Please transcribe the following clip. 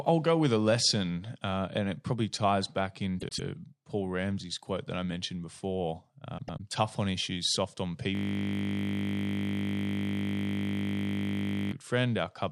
I'll, go with a lesson, uh, and it probably ties back into Paul Ramsay's quote that I mentioned before: um, "Tough on issues, soft on people." good friend, our club